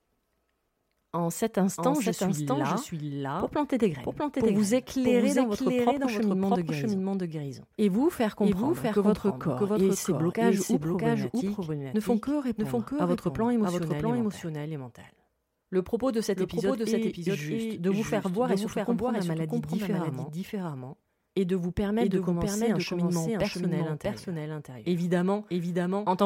En cet instant, je suis là pour planter des graines pour vous éclairer dans votre propre cheminement de guérison et vous faire comprendre que votre corps et ses blocages ou problématiques ne font que répondre à votre plan émotionnel et mental. Le propos de cet épisode est juste de vous faire voir et surtout comprendre la maladie différemment et de vous permettre de commencer un cheminement personnel intérieur. Évidemment,